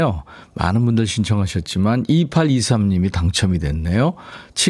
많은 분들 신청하셨지만 2823님이 당첨이 됐네요.